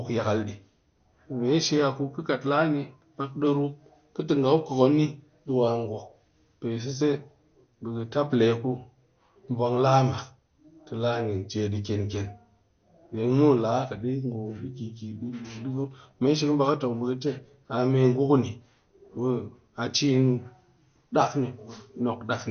ɓi kɨ taple ku vwang it lani deng muw kɨ bakɨ ti a ame ngu kuni ɓi di nung dɨ keki, bɨ a chin dak lani nok